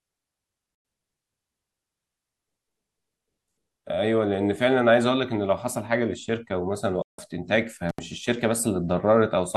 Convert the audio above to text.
ايوه لان فعلا انا عايز اقول لك ان لو حصل حاجه للشركه ومثلا وقفت انتاج فمش الشركه بس اللي اتضررت او